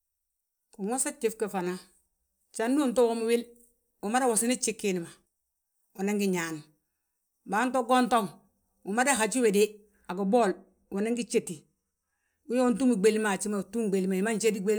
Gwosa gjif ge fana, jandu uto womi wil, umada wosani gjif giindi ma, unangi ñaan. Baato guntoŋ, umada haji wéde a gibool unangi jéti, wee untúm ɓéli haji ma túm ɓéli ma hí ma njédi ɓéli